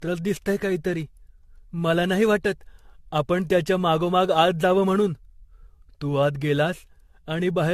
दिसतंय काहीतरी. मला नाही वाटत, आपण त्याच्या मागोमाग आत जावं म्हणून. तू आत गेलास आणि बाहेर